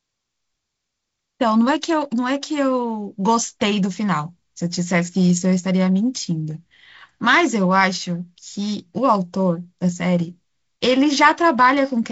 Então, não é que eu, não é que eu gostei do final. Se eu dissesse que isso, eu estaria mentindo. Mas eu acho que o autor da série, ele já trabalha com